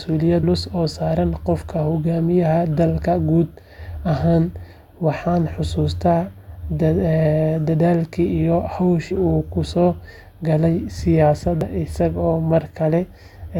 masuliyad culus oo saran qofka hogamiyaha ah dalka guud ahan waxan xasusta dadhalki iyo howshi u kuso galay siyasaadi isago markale